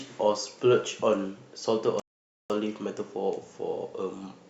or splurge on salty olive metaphor for a